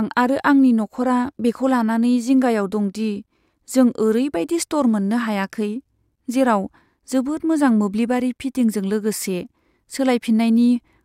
आरो आंनि नखरा बेखौ लानानै जिंगायाव दं दि जों ओरैबादि स्ट'र मोननो हायाखै, जेराव जोबोद मोजां मोब्लिबारि फिटिंजों लोगोसे सोलायफिन्नायनि